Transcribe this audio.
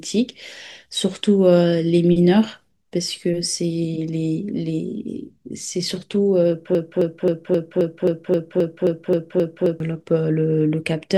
diabétiques, surtout euh, les mineurs, parce que c'est les, les, c'est surtout euh, pour développe euh, le, le capteur